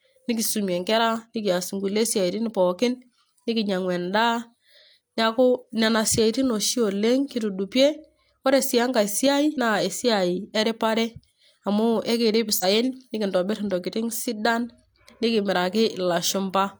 nikisumie inkera ,nekias inkulie siatin pookin, neking'u endaa. Neaku nena siatin oshi oleng' kitudupie, ore sii enkai siai naa esiai eripare, amu ekirip isaen nekintobir intokitin sidain nekimiraki ilashumba,